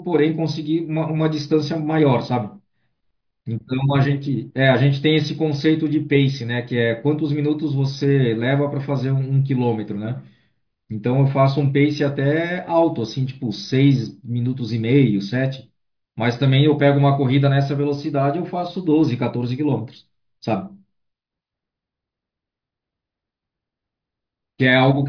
porém conseguir uma, uma distância maior, sabe? Então a gente, é, a gente tem esse conceito de pace, né? Que é quantos minutos você leva para fazer um, um quilômetro, né? Então eu faço um pace até alto, assim, tipo, seis minutos e meio, sete. Mas também eu pego uma corrida nessa velocidade, eu faço 12, 14 quilômetros. sabe? Que é algo